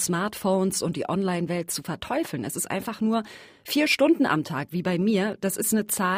Smartphones und die Online-Welt zu verteufeln. Es ist einfach nur vier Stunden am Tag, wie bei mir. Das ist eine Zahl,